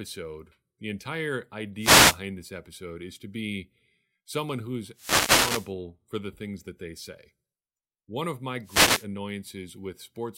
episode, the entire idea behind this episode is to be someone who's accountable for the things that they say. One of my great annoyances with sports